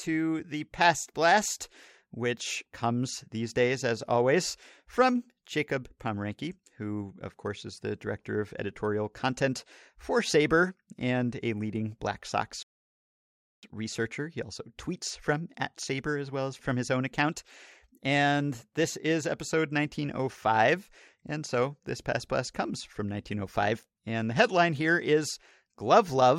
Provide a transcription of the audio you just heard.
to the past blast which comes these days, as always, from Jacob Pomrenke, who, of course, is the director of editorial content for SABR and a leading Black Sox researcher. He also tweets from at SABR as well as from his own account. And this is episode 1905. And so this past blast comes from 1905. And the headline here is Glove Love